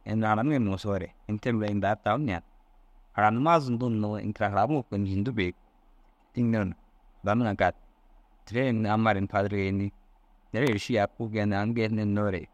in haraniŋe nigisoore in te mire indar dawu ñawun haranummaa zunduu hinnoo ini tira haranuŋoo in zundu bêi. Ini noona haraniŋa gal toore amma ini fadirga înni nere êrši ar kui geen aŋ geen hinnoo re